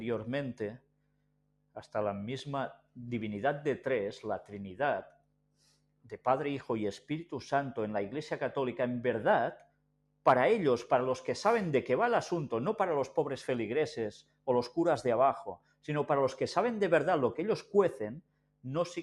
anteriormente, hasta la misma divinidad de tres, la Trinidad, de Padre, Hijo y Espíritu Santo en la Iglesia Católica, en verdad, para ellos, para los que saben de qué va el asunto, no para los pobres feligreses o los curas de abajo, sino para los que saben de verdad lo que ellos cuecen, no